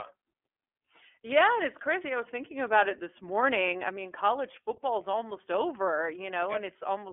time. Yeah, and it's crazy. I was thinking about it this morning. I mean, college football's almost over, you know, and it's almost